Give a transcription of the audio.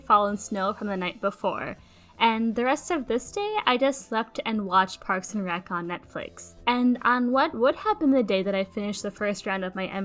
fallen snow from the night before. And the rest of this day, I just slept and watched Parks and Rec on Netflix. And on what would have been the day that I finished the first round of my